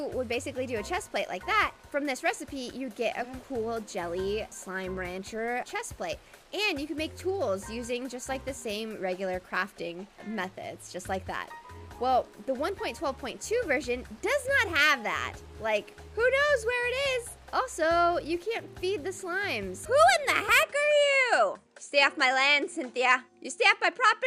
would basically do a chest plate like that. From this recipe, you get a cool jelly slime rancher chest plate. And you can make tools using just like the same regular crafting methods, just like that. Well, the 1.12.2 version does not have that. Like, who knows where it is? Also, you can't feed the slimes. Who in the heck are you? Stay off my land, Cynthia. You stay off my property.